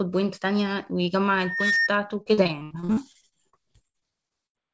بوينت تانية ويجمع البوينتس بتاعته كده يعني فاهمة